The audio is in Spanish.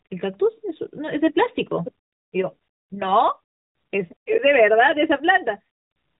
¿el cactus? Es, no, es de plástico. Y yo, no, es, es de verdad esa planta.